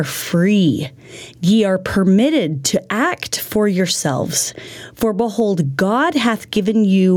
free, ye are permitted to act for yourselves. For behold, God hath given you